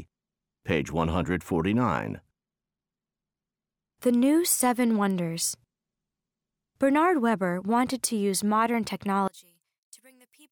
Page 149. The New Seven Wonders. Bernard Weber wanted to use modern technology to bring the people